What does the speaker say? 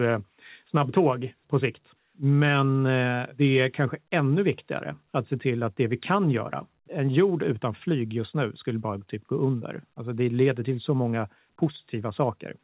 eh, snabbtåg på sikt. Men eh, det är kanske ännu viktigare att se till att det vi kan göra en jord utan flyg just nu skulle bara typ gå under. Alltså det leder till så många positiva saker.